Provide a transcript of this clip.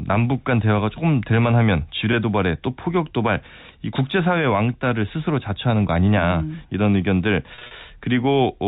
남북 간 대화가 조금 될만하면 지뢰 도발에 또 포격 도발 이 국제사회 왕따를 스스로 자처하는 거 아니냐 음. 이런 의견들 그리고 어,